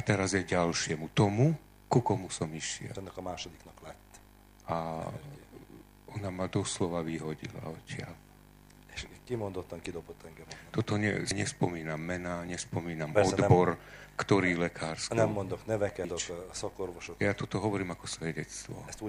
teraz egy ďalšiemu tomu, ku komu som išiel. ennek a másodiknak lett. A ona ma doslova vyhodila odtiaľ kimondottan kidobott engem. Toto nie, nespomínam mená, nespomínam Persze, odbor, nem, ktorý lekár skôr. Nem mondok neveket, mondok Nič. Eh, szakorvosok. Ja toto hovorím ako svedectvo. Ezt úgy